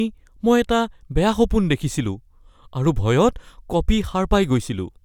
মই এটা বেয়া সপোন দেখিছিলোঁ আৰু ভয়ত কঁপি সাৰ পাই গৈছিলোঁ